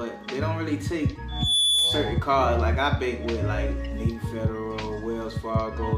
but they don't really take certain cards. Like I bank with like Navy Federal, Wells Fargo,